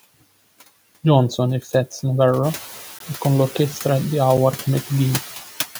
Johnson e Fats Navarro e con l'orchestra di Howard McGhee.